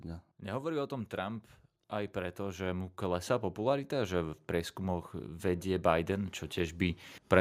dňa. Nehovorí o tom Trump aj preto, že mu klesá popularita, že v prieskumoch vedie Biden, čo tiež by pred